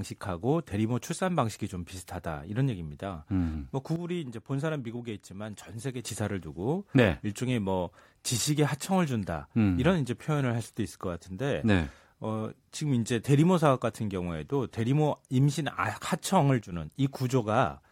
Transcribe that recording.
방식하고 대리모 출산 방식이 좀 비슷하다 이런 얘기입니다. 음. 뭐 구글이 이제 본사는 미국에 있지만 전 세계 지사를 두고 네. 일종의 뭐 지식의 하청을 준다 음. 이런 이제 표현을 할 수도 있을 것 같은데 네. 어, 지금 이제 대리모 사업 같은 경우에도 대리모 임신 아, 하청을 주는 이 구조가